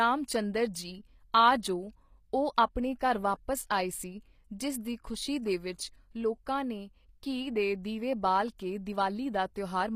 ਰਾਮ ਚੰਦਰ ਜੀ ਆ ਜੋ ਉਹ ਆਪਣੇ ਘਰ ਵਾਪਸ ਆਏ ਸੀ ਜਿਸ ਦੀ ਖੁਸ਼ੀ ਦੇ ਵਿੱਚ ਲੋਕਾਂ ਨੇ ਘੀ ਦੇ ਦੀਵੇ ਬਾਲ ਕੇ ਦੀਵਾਲੀ ਦਾ ਤਿਉਹਾਰ